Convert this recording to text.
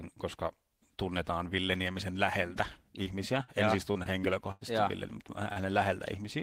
koska tunnetaan Ville Niemisen läheltä ihmisiä. En siis tunne henkilökohtaisesti ja. Ville, mutta hänen läheltä ihmisiä.